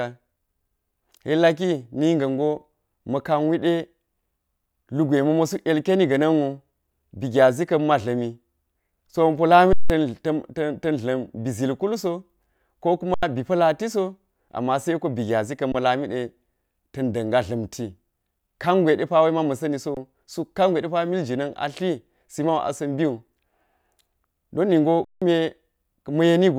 ka yek laki ninga̱n go ma̱ kan wide lugwe ma̱mo suk yilkeni jina̱n wu bi gyazi ka̱n ma tla̱mi so ma̱po lamide ta̱n tan tan dla̱m bi zil khul so ko kuma bi pa̱lati so ama seko bi gyazi ka̱n ma̱ lami ta̱n da̱nga dla̱mti kangwe depa we ma ma̱sa̱ni so wu suk kangwe mil jina̱n a tli asa mbiwu don ningo kume kume ma̱ yeni